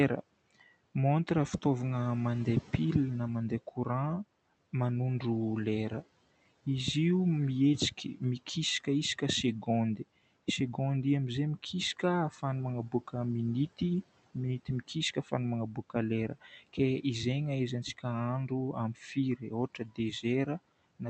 Montre fitaovagna mandeha pile na mandeha courant manondro lera. Izy io mihetsiky mikisaka isaka segôndy. Segôndy io amin'izay mikisaka ahafahany magnaboaka minity. Minity mikisaka ahafahany magnaboaka lera. Ke izegny ahaizantsika andro amin'ny firy, ohatra deux heures na